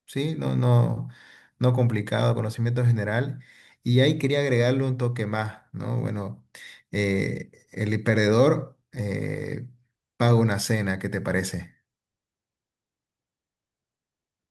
¿sí? No, no, no complicado, conocimiento general. Y ahí quería agregarle un toque más, ¿no? Bueno, eh, el perdedor eh, paga una cena, ¿qué te parece?